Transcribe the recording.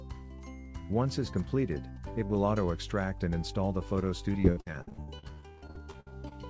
Once is completed, it will auto-extract and install the Photo Studio 10.